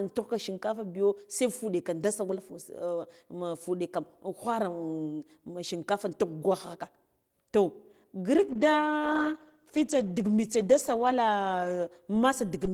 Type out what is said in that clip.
ntuk shinkafa biyo se fuɗe kan da sawal fuɗe kam ghwara shinkafa untuk ghwakhaka toh grib da fitse ndik mitse da sawala masa dig